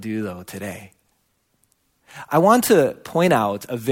do, though, today. I want to point out a very